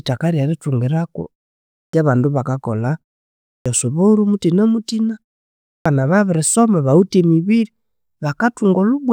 ithaka eryerithungirako. Hathya abandu bakakolha esyosuburu muthina muthina, abana babirisoma bawithe emibiri bakathunga olhubwelhe.